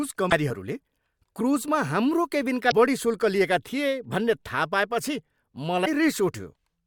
अधिकारीहरूले क्रुजमा हाम्रो केबिनका बढी शुल्क लिएका थिए भन्ने थाहा पाएपछि मलाई रिस उठ्यो।